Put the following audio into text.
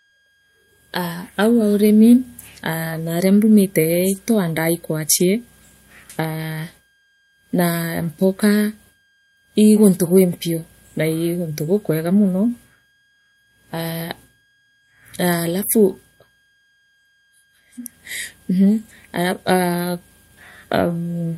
Aa aua urimi aa naaria mbumite itwaanda ikwachii aa naa mpoka ii guntu gwi mpio naa ii guntu gukwega mono aa alafu aa